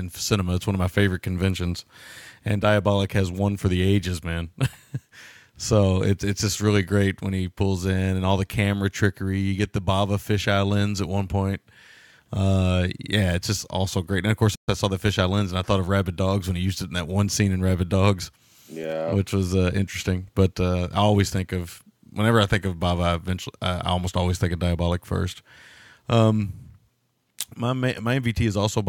cinema. It's one of my favorite conventions, and Diabolik has one for the ages, man. so it's it's just really great when he pulls in and all the camera trickery. You get the Bava fisheye lens at one point uh, yeah, it's just also great. And of course, I saw the fisheye lens, and I thought of Rabid Dogs when he used it in that one scene in Rabid Dogs. Yeah, which was uh, interesting. But uh, I always think of whenever I think of Bava, I eventually I almost always think of Diabolik first. Um, my my MVT is also